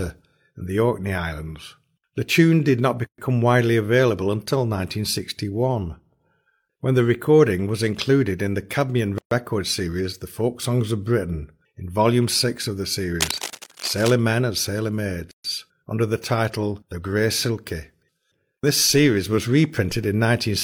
in the Orkney Islands. The tune did not become widely available until 1961, when the recording was included in the Caedmon record series The Folk Songs of Britain, in Volume 6 of the series, Sailor Men and Sailor Maids, under the title The Grey Silkie. This series was reprinted in